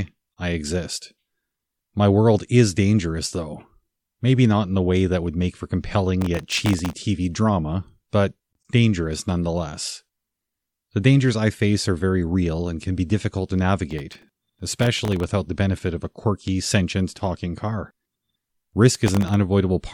I exist. My world is dangerous, though. Maybe not in the way that would make for compelling yet cheesy TV drama, but dangerous nonetheless. The dangers I face are very real and can be difficult to navigate, especially without the benefit of a quirky, sentient talking car. Risk is an unavoidable